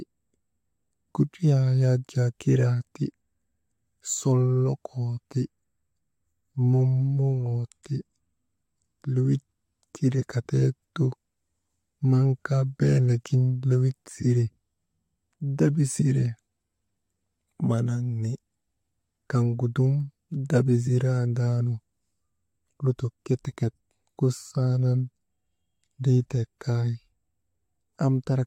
kudriyaa yak jaakiraa ti, solokoo ti momoŋoo ti, lewit tiraka deeti maŋ kaa Beenak gin lewik sire daba sire, manaŋni, kaŋgu dum dabizirandaanu lutok ke tekek kusaanan driitek kay, am tara